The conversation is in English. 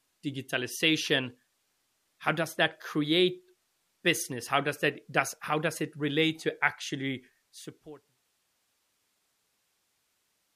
digitalization. How does that create business? How does that does how does it relate to actually support revenue streams, etc.? We are talking about